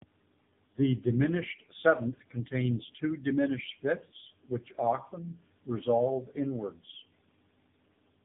The diminished seventh contains two diminished fifths, which often resolve inwards.